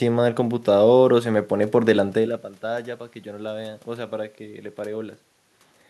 encima del computador o se me pone por delante de la pantalla para que yo no la vea, o sea, para que le pare olas.